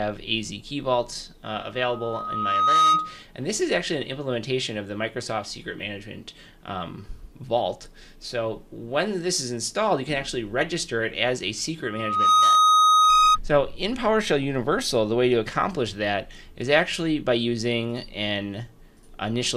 AZ Key Vault uh, available in my environment. And this is actually an implementation of the Microsoft Secret Management um, vault. So when this is installed, you can actually register it as a secret management vault. So in PowerShell Universal, the way to accomplish that is actually by using an